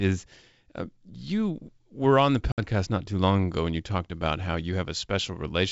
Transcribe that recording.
is uh, you were on the podcast not too long ago and you talked about how you have a special relationship